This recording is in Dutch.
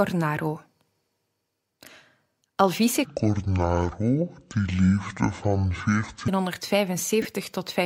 Cornaro. Alvise Cornaro, die leefde van 1475 tot